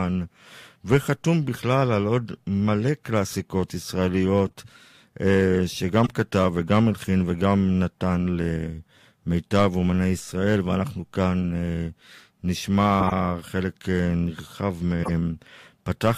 וחתום בכלל על עוד מלא קלאסיקות ישראליות אה, שגם כתב וגם הלחין וגם נתן למיטב אומני ישראל, ואנחנו כאן אה, נשמע חלק אה, נרחב מהם.